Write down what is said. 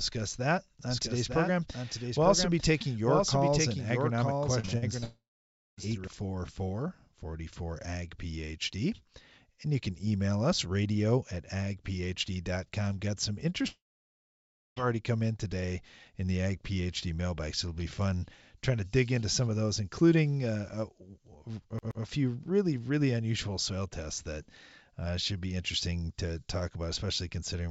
discuss that on today's program. We'll also be taking your calls and agronomic questions 844 44 AG PhD. And you can email us radio at agphd.com. Got some interesting already come in today in the Ag PhD mailbag. So it'll be fun trying to dig into some of those, including uh, a, a, few really, really unusual soil tests that uh, should be interesting to talk about, especially considering